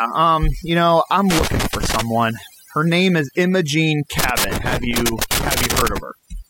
Um, you know, I'm looking for someone. Her name is Imogene Cabot. Have you have you heard of her?